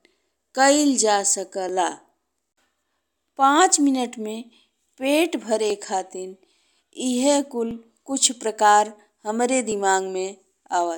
कइल जा सकेला। पाँच मिनट में पेट भरे खातिन इहे कुल कुछ प्रकार हमरे दिमाग में